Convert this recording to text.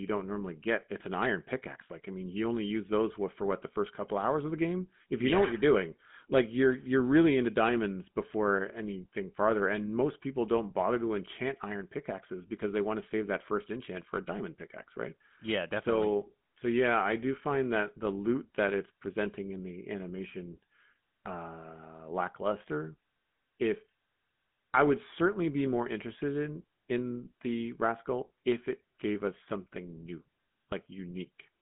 you don't normally get, it's an iron pickaxe. Like, I mean, you only use those for what the first couple hours of the game. If you yeah. know what you're doing, like you're you're really into diamonds before anything farther. And most people don't bother to enchant iron pickaxes because they want to save that first enchant for a diamond pickaxe, right? Yeah, definitely. So, so yeah, I do find that the loot that it's presenting in the animation uh, lackluster. If I would certainly be more interested in in the Rascal if it gave us something new, like unique.